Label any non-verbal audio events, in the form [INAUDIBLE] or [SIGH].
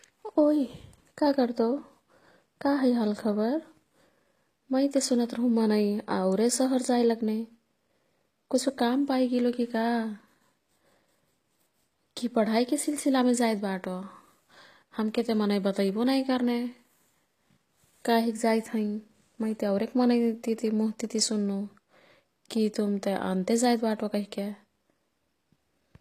"ओई का कर्तो?" "का है हालखबर?" मै ते सुनत रहू मनै औरे सहर जाई लग्ने। "कुछु काम पाईगिलो किका?" "कि पढाईके सिलसिलामे जाईत् बाटो?" "हमके ते मनै बतईबो नाई कर्ने, कहिक जाईत् हैं?" मैते औरेक् मनैक् [UNINTELLIGIBLE] मुह तिती सुन्नु की तुमते अन्ते जाईत् बटो कहिके।